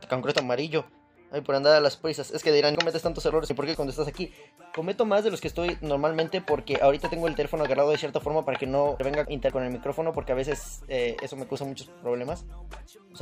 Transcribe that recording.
concreto amarillo. Ay, por andar a las prisas. Es que dirán, ¿y por qué cometes tantos errores cuando estás aquí? Cometo más de los que estoy normalmente porque ahorita tengo el teléfono agarrado de cierta forma para que no intervenga con el micrófono porque a veces eh, eso me causa muchos problemas. O